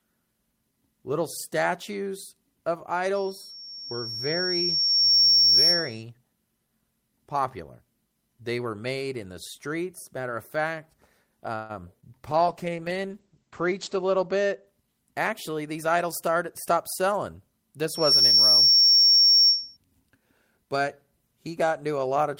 Little statues of idols were very, very popular. They were made in the streets. Matter of fact, um, Paul came in, preached a little bit. Actually, these idols started stopped selling. This wasn't in Rome, but he got into a lot of